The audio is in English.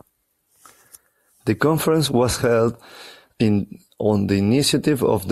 The Conference was held on the initiative of